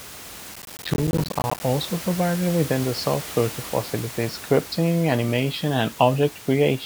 Tools are also provided within the software to facilitate scripting, animation, and object creation.